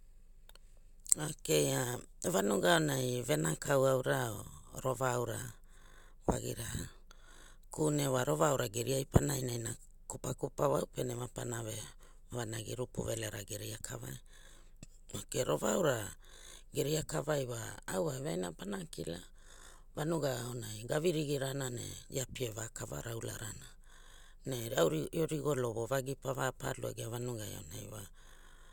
Ok a e vanuga aona verakau aura or rova aur wagira une nai voa aura geriai para irina kupakupa wau pene ma pana ve vanagi rupu velera geria kavai ok rova aura geria kavaia a wa au wa veaina pana kila vanuga aonai ga virigirana ne ia pe va kavara wara ne e rigolo vo vagi para pa au agia vanugai auna wa